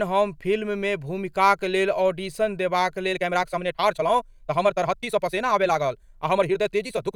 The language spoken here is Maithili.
हम फिल्ममे भूमिकाक लेल ऑडिशन देबाक लेल कैमराक सामने ठाड़ छलहुँ तऽ हमर तरहत्थी स पसेना आबय लागल आ हमर ह्रदय तेजीसँ